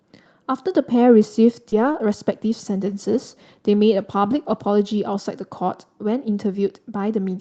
after the pair received their respective sentences they made a public apology outside the court when interviewed by the media